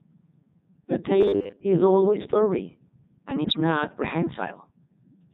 The tail is always furry and is not prehensile.